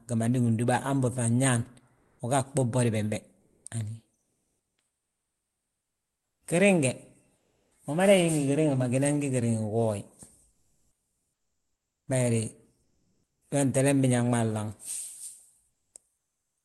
gimandi gindúba han ɓuŧa anñaan, uga a ɓuu bwodi bembe hani. Giriŋ ge, umada gi ngi giriŋi ma ginan gí giriŋi giwooye, bayiri wentelen biñaŋ ma laŋ